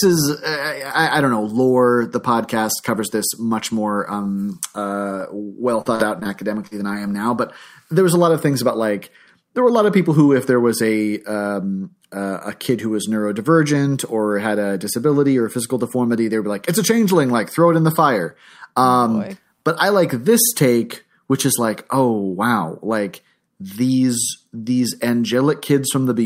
is uh, I, I, don't know lore the podcast covers this much more um, uh, well thought out and academically than i am now but there was a lot of things about like there were a lot of people who if there was a um, uh, a kid who was neurodivergent or had a disability or a physical deformity they were like it's a changeling like throw it in the fire Oh, um, oh but I like this take, which is like, oh wow, like these these angelic kids from the